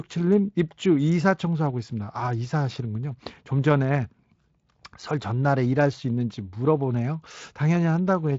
3567님 입주 이사 청소하고 있습니다. 아, 이사하시는군요. 좀 전에 설 전날에 일할 수 있는지 물어보네요. 당연히 한다고